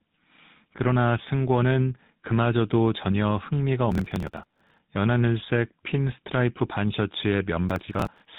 그러나 승권은 그마저도 전혀 흥미가 없는 편이었다. 연한을색핀 스트라이프 반셔츠의 면바지가